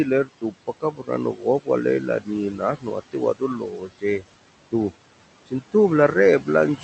to poka mrano wo bale la ni narno to ka dolo lle to nshi to la re bḻa nllú